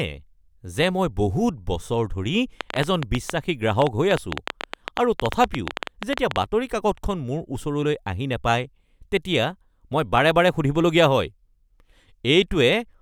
যে মই বহুত বছৰ ধৰি এজন বিশ্বাসী গ্ৰাহক হৈ আছোঁ আৰু তথাপিও যেতিয়া বাতৰি কাকতখন মোৰ ওচৰলৈ আহি নাপাই তেতিয়া মই বাৰে বাৰে সুধিবলগীয়া হয়। এইটোৱে